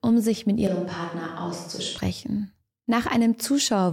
um sich mit ihrem Partner auszusprechen. Nach einem Zuschauervoting